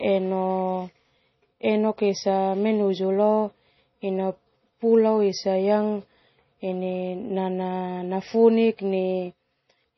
enok esa menuju leo pulau esa yang ini nanafunik nai